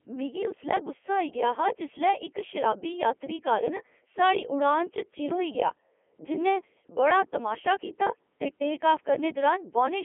मिगी उसलै गुस्सा आई गेआ हा जिसलै इक शराबी यात्री कारण साढ़ी उड़ान च चिर होई गेआ, जि'न्नै बड़ा तमाशा कीता ते टेक आफ करने दुरान बौह्ने